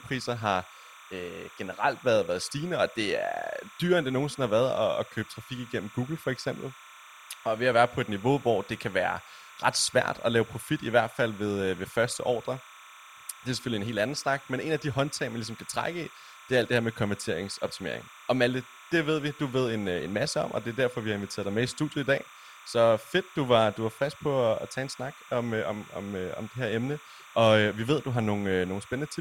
har øh, generelt været, været stigende, og det er dyrere, end det nogensinde har været at, at købe trafik igennem Google for eksempel og ved at være på et niveau, hvor det kan være ret svært at lave profit, i hvert fald ved, øh, ved første ordre det er selvfølgelig en helt anden snak, men en af de håndtag, man ligesom kan trække i, det er alt det her med konverteringsoptimering. Og Malte, det ved vi, du ved en, øh, en masse om, og det er derfor, vi har inviteret dig med i studiet i dag. Så fedt, du var, du var frisk på at, at tage en snak om, øh, om, om, øh, om det her emne. Og øh, vi ved, du har nogle, øh, nogle spændende